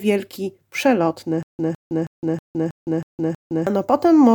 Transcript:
niewielki, przelotny no potem